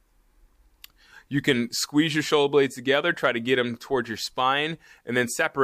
you can squeeze your shoulder blades together, try to get them towards your spine, and then separate